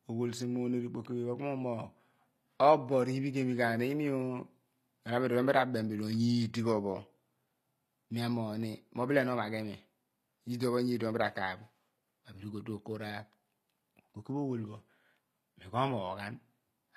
oghol si munir ikpoki phi phe ku mi umoghe bo obo ri pheghaani imi khala mo iduon mi ra bem bo iduon nyiidi pho pho mi amoghni mo bite ni umagh imi nyiidipho nyiidipho mi ra kar bo ma bidi ko tu okoh raar ikpoki pho oghol be mi ko mooghan